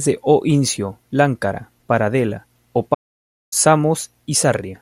de O Incio, Láncara, Paradela, O Samos y Sarria.